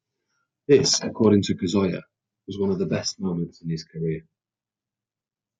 This according to Kazuya, was one of the best moments in his career.